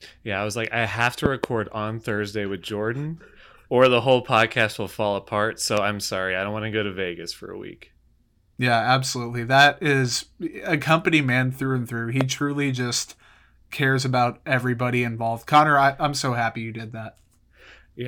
Yeah, I was like, I have to record on Thursday with Jordan or the whole podcast will fall apart. So I'm sorry. I don't want to go to Vegas for a week. Yeah, absolutely. That is a company man through and through. He truly just cares about everybody involved. Connor, I, am so happy you did that.